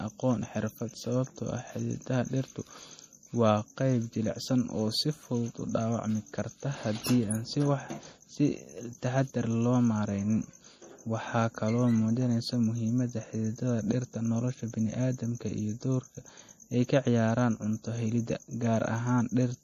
aqoon iyo xirfad, sababtoo ah xididdada dhirtu waa qayb jilicsan oo si fudud u dhaawacmi karta haddii si taxadar ah loo maareyn waayo. Waxay kaloo muujinaysaa muhiimadda xididdada dhirta ee nolosha bini’aadamka iyo doorka ay ka ciyaaraan cunto helidda, gaar ahaan dhirta